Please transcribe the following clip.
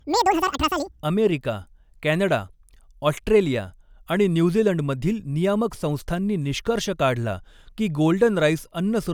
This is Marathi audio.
मे दोन हजार अठरा साली अमेरिका, कॅनडा, ऑस्ट्रेलिया आणि न्यूझिलंडमधील नियामक संस्थांनी निष्कर्ष काढला की गोल्डन राइस अन्नसुरक्षा